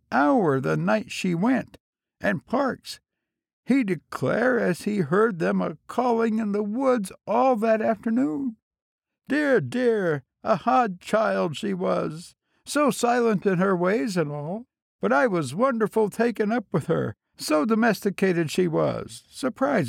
hour the night she went, and Parks. He declare as he heard them a calling in the woods all that afternoon. Dear, dear, a hod child she was, so silent in her ways and all, but I was wonderful taken up with her, so domesticated she was, surprising.